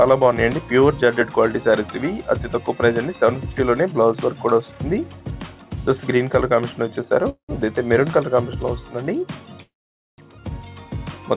చాలా బాగున్నాయండి pure georgette quality saris ఇవి అతి తక్కువ ప్రైస్ అండి సెవెన్ ఫిఫ్టీలోనే బ్లౌజ్ వర్క్ కూడా వస్తుంది జస్ట్ గ్రీన్ కలర్ కాంబినేషన్ వచ్చేసారు ఇదైతే మెరూన్ కలర్ కాంబినేషన్లో వస్తుందండి